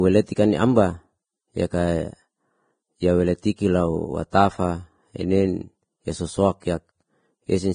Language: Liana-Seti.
welitik ni amba yaka ya wa le tiki lau atafa enen ya sosoak yak yesese